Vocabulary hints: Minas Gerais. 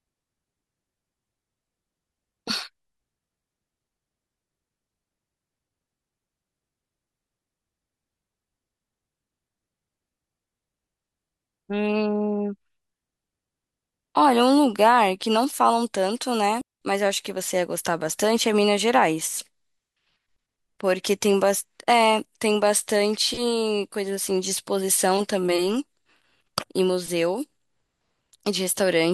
Hum, olha, um lugar que não falam tanto, né? Mas eu acho que você ia gostar bastante é Minas Gerais. Porque tem, bas é, tem bastante coisa assim de exposição também. e museu e de restaurante.